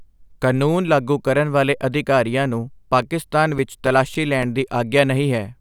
ਕਾਨੂੰਨ ਲਾਗੂ ਕਰਨ ਵਾਲੇ ਅਧਿਕਾਰੀਆਂ ਨੂੰ ਪਾਕਿਸਤਾਨ ਵਿੱਚ ਤਲਾਸ਼ੀ ਲੈਣ ਦੀ ਆਗਿਆ ਨਹੀਂ ਹੈ।